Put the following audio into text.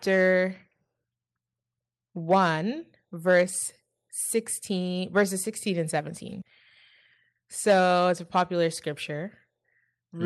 chapter 1, verse 16, verses 16 and 17. So, it's a popular scripture. Ruth